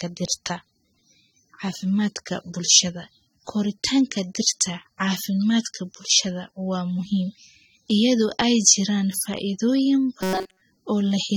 dirta cafimaadka bulshada korintanka dirta caafimaadka bulshada waa muhiim iyado ay jiran faidoyin badan oo